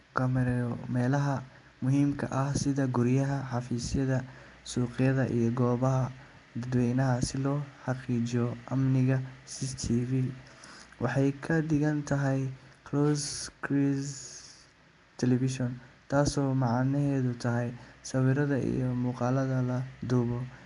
kormeero meelaha muhiimka ah sida guryaha, xafiisyada, suuqyada, iyo goobaha dadweynaha si loo xaqiijiyo amniga. CCTV waxay ka dhigan tahay Closed-Circuit Television, taasoo macnaheedu yahay in sawirrada iyo muuqaallada la duubo